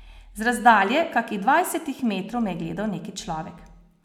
Z razdalje kakih dvajsetih metrov me je gledal neki človek.